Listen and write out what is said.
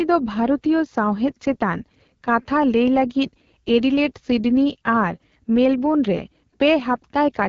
ᱫᱚ ᱵᱷᱟᱨᱚᱛᱤᱭᱚ ᱥᱟᱣᱦᱮᱫ ᱪᱮᱛᱟᱱ ᱠᱟᱛᱷᱟ ᱞᱟᱹᱭ ᱞᱟᱹᱜᱤᱫ ᱮᱰᱤᱞᱮᱰ, ᱥᱤᱰᱱᱤ ᱟᱨ ᱢᱮᱞᱵᱚᱨᱱ ᱨᱮ ᱯᱮ ᱦᱟᱯᱛᱟᱭ